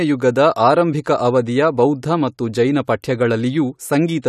ಯುಗದ ಆರಂಭಿಕ ಅವಧಿಯ ಬೌದ್ಧ ಮತ್ತು ಜೈನ ಪಠ್ಯಗಳಲ್ಲಿಯೂ ಸಂಗೀತದ